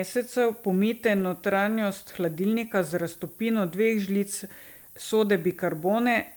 mesecev pomijte notranjost hladilnika z raztopino dveh žlic sode bikarbone